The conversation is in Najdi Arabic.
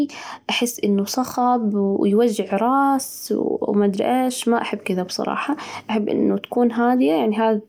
أحس إنه صخب ويوجع راس وما أدري إيش، ما أحب كذا بصراحة، أحب إنه تكون هادية يعني هادي،